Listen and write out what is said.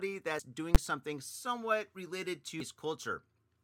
that's doing something somewhat related to culture.